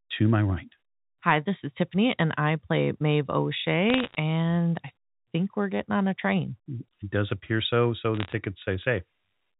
to my right. Hi, this is Tiffany, and I play Maeve O'Shea, and I think we're getting on a train. Mm, it does appear so, so the tickets say safe.